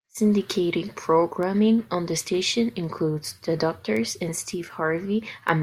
Syndicated programming on the station includes "The Doctors" and "Steve Harvey"